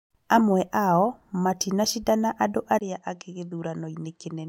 Amwe ao matinacinda na andũ arĩa angĩ gĩthurano-inĩ kĩnene